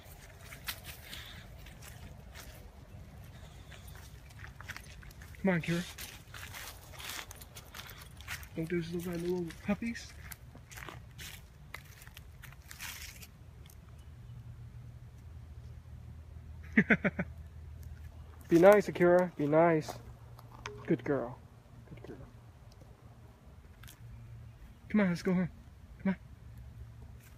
Come on, Kira. Don't do this to my little puppies? Be nice, Akira. Be nice. Good girl. Good girl. Come on, let's go home.